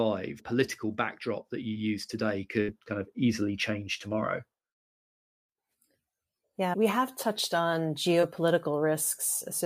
survive. Political backdrop that you use today could kind of easily change tomorrow. Yeah, we have touched on geopolitical risks